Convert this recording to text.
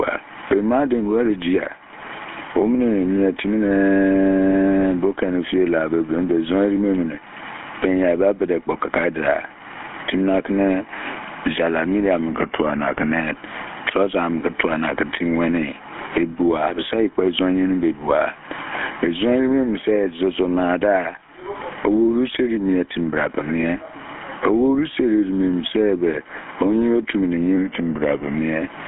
ebugha, be made in be waridigha, omene mietimi ne do loye keni eeiye la be ezon ere mene binyai ba bidekpo kikai degha timi nakene jalami dia ma ke manakene, trouser ama kene timi weniyi ebugha sise eyi kpo ezon eyerin be ebugha, ezon ere mene zuzu nezla owo orit seri mie timi bra be mie bemi seri eneminise oyin otu ming yenin brabe mie